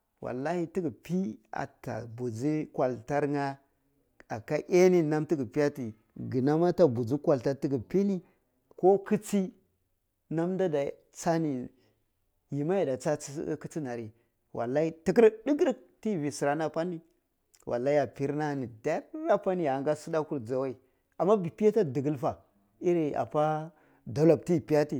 Wallahi tigi pi ata buji kwalta nye aga early nam tagi piya ti gin am ata biji kwalta fig pi ni ko kichi namduna iya ni yima yadda cha kichi nari wallai ti fi sirana apani wallai ya pir na ani dory a nga sidakur ja wai amma gi piya ta digil fa iri apa doha ti piyati